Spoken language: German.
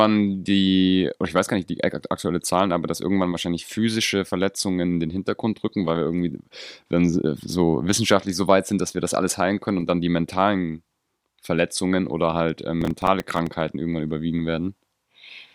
irgendwann die, oder ich weiß gar nicht die aktuelle Zahlen, aber dass irgendwann wahrscheinlich physische Verletzungen in den Hintergrund rücken, weil wir irgendwie dann äh, so wissenschaftlich so weit sind, dass wir das alles heilen können und dann die mentalen Verletzungen oder halt äh, mentale Krankheiten irgendwann überwiegen werden?